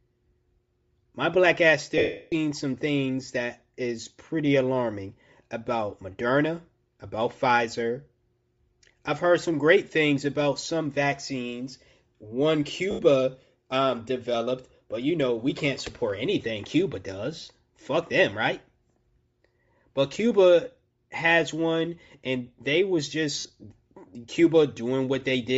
my black ass still seeing some things that is pretty alarming about Moderna, about Pfizer. I've heard some great things about some vaccines. One Cuba um, developed, but you know, we can't support anything Cuba does. Fuck them, right? But Cuba has one, and they was just Cuba doing what they did